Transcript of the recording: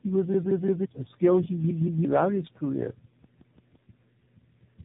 He was a cellist, a skill he used throughout his career.